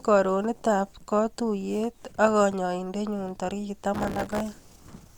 karonitap katuiyet ak kanyaindenyu tarik taman ak aeng.